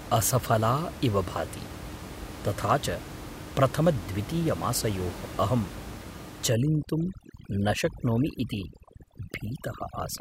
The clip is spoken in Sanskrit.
असफला इव भाति, तथा च प्रथमद्वितीयमासयोः अहं चलिन्तुं न शक्नोमि इति भीतः आसम्।